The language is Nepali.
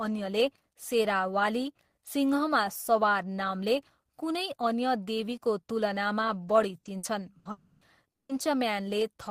अन्यले शेरावाली, सिंहमा सवार नामले, कुनै अन्य देवीको तुलनामा बढी चिन्छन् पिन्चम्यानले